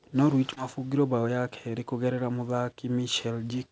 Norwich mabungiirwo bao ya kiri kugerera mũthaki Mitchell Djiks